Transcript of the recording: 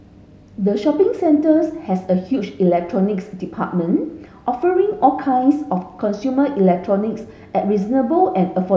the shopping centres has a huge Electronics Department offering all kinds of consumer electronics at reasonable and